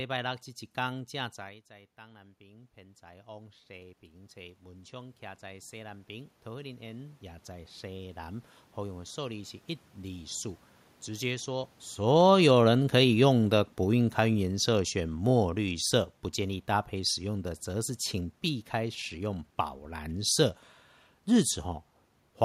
拜六是一天，正在在东南边，偏在往西边，侧；门窗徛在西南边，桃林庵也在西南。后用受力是一礼数，直接说，所有人可以用的不运开颜色选墨绿色，不建议搭配使用的，则是请避开使用宝蓝色。日子吼。